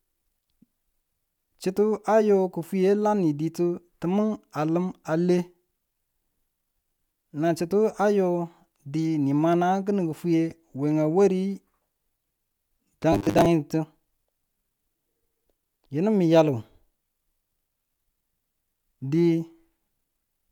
Chuttu a yo kifweye a lamintu tumu a lem a ale nan chitu a yo di nima nanang kinin kifwiye we a wari dang ti dang titu. yinmu mi yalu, di